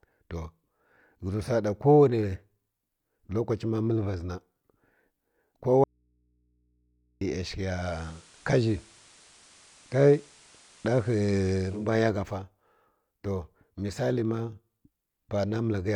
to ghə zi wsa ra ɗa ko wane lokace ma məl va zi na ko ni yasəthi ya ka zhi kai ɗahə rə mbwa ya gha fa to misali ma pa na məlaghə